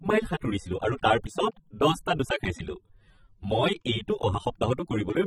Mile সাঁতুৰিছিলো আৰু তাৰপিছত ১০টা ডোছা খাইছিলোঁ। মই এইটো অহা সপ্তাহতো কৰিবলৈ